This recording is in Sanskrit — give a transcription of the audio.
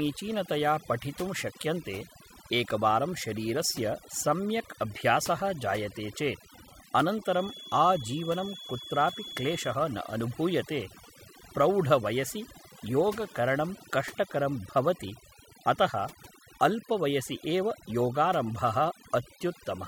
समीचीनतया पठितुं शक्यन्ते एकवारं शरीरस्य सम्यक् अभ्यासः जायते चेत् अनन्तरं आजीवनं कुत्रापि क्लेशः न अनुभूयते प्रौढवयसि योगकरणं कष्टकरं भवति अतः अल्पवयसि एव योगारम्भः अत्युत्तमः